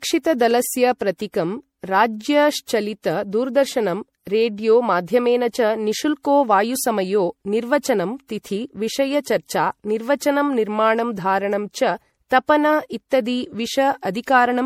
अरक्षितदलस्य प्रतिकं राज्यशञ्चलित दूरदर्शनं रेड्यो माद्यमेन च निशुल्को वायुसमयो निर्वचनं तिथि विषय चर्चा निर्वचनं निर्माणं धारणं च तपन इत्तदी विष अदिकारणं